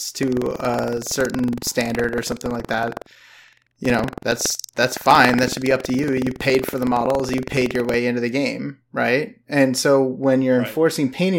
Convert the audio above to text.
to a certain standard or something like that, you know, that's, that's fine. That should be up to you. You paid for the models. You paid your way into the game. Right. And so when you're right. enforcing painting